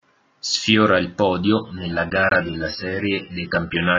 Sfiora il podio nella gara della serie dei campionati